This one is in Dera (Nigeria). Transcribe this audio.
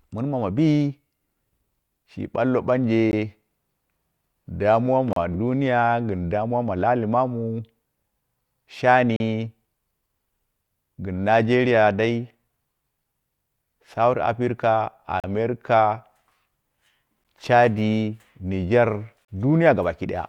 min mamma bi, shi ɓallo ɓanje damuma ma duniya gɨn damuwa ma laali maame shani gin nigeria dai, south afirca, america, chadi, niger, duniya gaboki ɗaya.